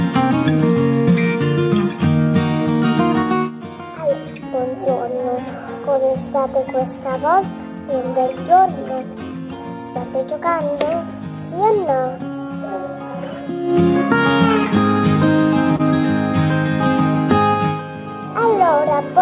giorno, come state questa volta? un bel giorno. State giocando? Sì o no? Allora,